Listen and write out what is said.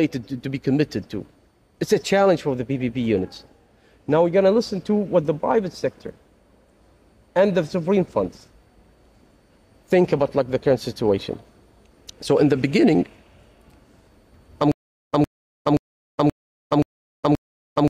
related to, to be committed to. It's a challenge for the PPP units. Now we're going to listen to what the private sector and the sovereign funds think about like the current situation. So in the beginning, I'm